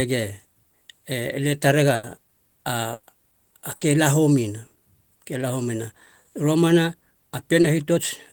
gia alia e tarega a- a ke la homina ke la homina. I romana a pien a hitots